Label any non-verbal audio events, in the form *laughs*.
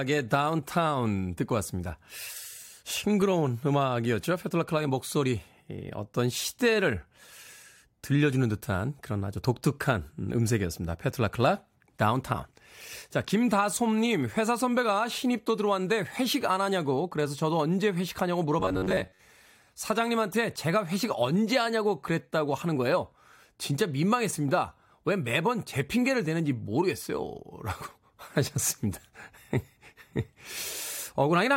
다운타운 듣고 왔습니다. 싱그러운 음악이었죠. 페틀라 클락의 목소리 어떤 시대를 들려주는 듯한 그런 아주 독특한 음색이었습니다. 페틀라 클락 다운타운. 자, 김다솜님, 회사 선배가 신입도 들어왔는데 회식 안 하냐고, 그래서 저도 언제 회식하냐고 물어봤는데, 사장님한테 제가 회식 언제 하냐고 그랬다고 하는 거예요. 진짜 민망했습니다. 왜 매번 제 핑계를 대는지 모르겠어요. 라고 *laughs* 하셨습니다. 억울하긴